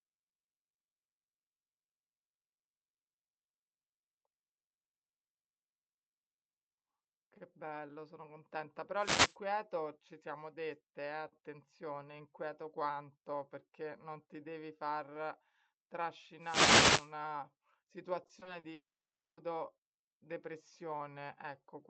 Che bello, sono contenta, però l'inquieto ci siamo dette, eh, attenzione, inquieto quanto, perché non ti devi far trascinare in una situazione di pseudo depressione. Ecco,